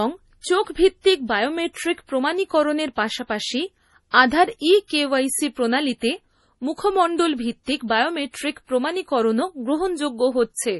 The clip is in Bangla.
চোখভিত্তিক বায়োমেট্রিক প্রমাণীকরণের পাশাপাশি আধার ই কেওয়াইসি প্রণালীতে মুখমণ্ডলভিত্তিক বায়োমেট্রিক প্রমাণীকরণও গ্রহণযোগ্য হচ্ছে।